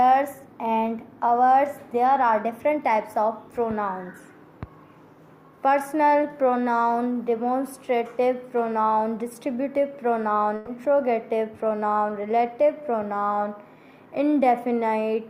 theirs and ours. There are different types of pronouns personal pronoun, demonstrative pronoun, distributive pronoun, interrogative pronoun, relative pronoun, indefinite